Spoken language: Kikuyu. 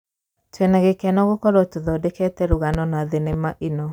Twĩna gĩkeno gũkorwo tũthondekete rũgano na thenema ĩno.